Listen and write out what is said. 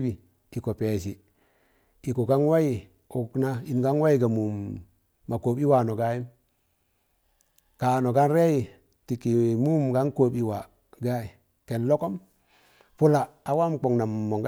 ịkọ pesị ịkọ gan wayị ụk na ịn gan wayị, ga mụn ma kọọb ị waanọ gayịm ka ọn gan rayị tịkị mụm gan kọọb ị wa gayị ken lọkọm, pụla a wamkọn nam mọ ga